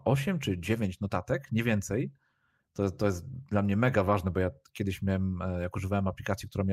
8 czy 9 notatek, nie więcej. To, to jest dla mnie mega ważne, bo ja kiedyś miałem, e, jak używałem aplikacji, która